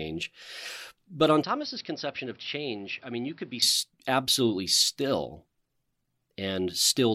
change. But on Thomas's conception of change, I mean, you could be absolutely still and still